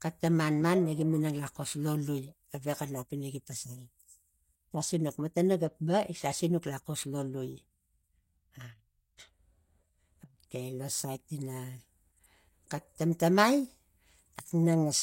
xak ta manman negi minang laxos lo lui ga vexa nap ina gi pasal gi sa sinuk matana ga ba gisa sinuk laxos lo lui a- a okei lo sait ina xak tamtamai nak nangas